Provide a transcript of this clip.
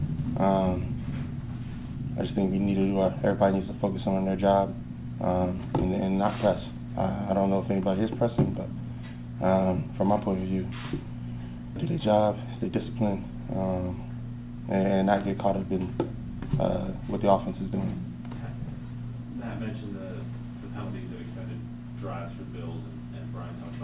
Um, I just think we need to do our, everybody needs to focus on their job um, and, and, not press. I, I, don't know if anybody is pressing, but um, from my point of view, to do their job, stay disciplined, um, and, and, not get caught up in uh, what the offense is doing. Matt mentioned the, the penalties that extended drives for the Bills, and, and, Brian talked